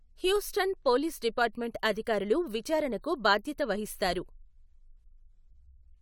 Houston police department అధికారులు విచారణకు బాధ్యత వహిస్తారు.